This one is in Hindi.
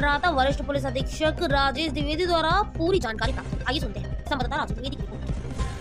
रहा था वरिष्ठ पुलिस अधीक्षक राजेश द्विवेदी द्वारा पूरी जानकारी प्राप्त हुई आइए सुनते हैं संवाददाता राजेश द्विवेदी की रिपोर्ट